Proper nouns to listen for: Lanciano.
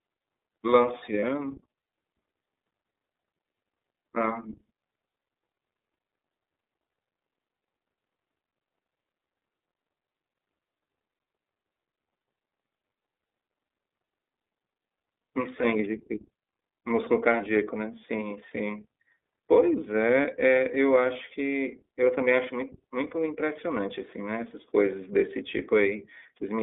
Lanciano, ah, em sangue de Cristo, músculo cardíaco, né? Sim, sim. Pois é, é, eu acho que eu também acho muito, muito impressionante assim, né? Essas coisas desse tipo aí, esses